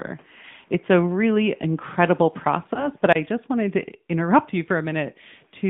It's a really incredible process, but I just wanted to interrupt you for a minute to